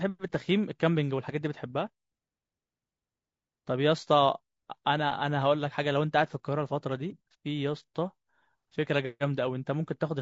بتحب التخييم الكامبينج والحاجات دي بتحبها طب يا اسطى انا انا هقول لك حاجة لو انت قاعد في القاهرة الفترة دي في يا اسطى فكرة جامدة أوي أنت ممكن تاخد